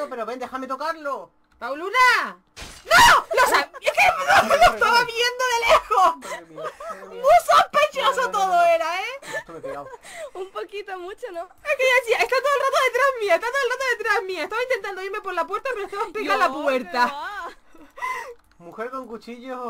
no, pero ven, déjame tocarlo. ¡Pauluna! ¡No! ¡Lo que no, lo estaba viendo de lejos! ¡Muy sospechoso todo era, eh! Un poquito, mucho, ¿no? Es que decía, está todo el rato detrás mía, está todo el rato detrás mía. Estaba intentando irme por la puerta, pero estaba pegando la puerta. Mujer con cuchillo...